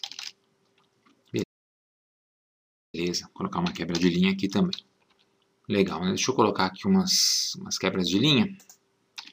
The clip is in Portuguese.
Beleza, vou colocar uma quebra de linha aqui também. Legal, né? Deixa eu colocar aqui umas, umas quebras de linha